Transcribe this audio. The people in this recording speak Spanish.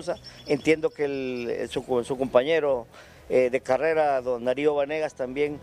Entiendo que su, su compañero... Eh, de carrera, don Darío Vanegas, también